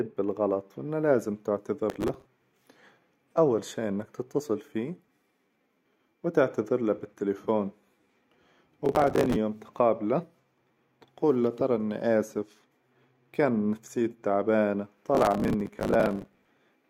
بالغلط وإنه لازم تعتذر له؟ أول شيء إنك تتصل فيه وتعتذر له بالتليفون، وبعدين يوم تقابله تقول له طيب إني آسف كان نفسيتي تعبانه طلع مني كلام